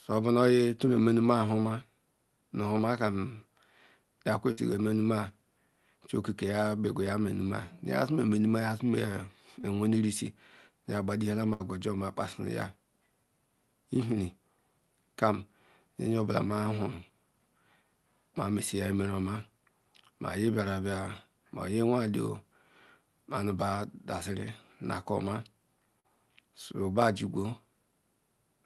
Su bu nye tui ome nu ma ihu oma Nu ihu oma kam yah kasiri omu ma Chi ku ka yah biku ya meun ma Ya su un omu ma ya si nu owele risi Nye ba du yage huga ju ma pasi nu ya ihe kam Ya nu oyo ebila ma huru ma mesi yah Imera oma ma nye ba ru ba Ma nye wen eli, Ma nu ba dasire nuaka oma Su oba ji gu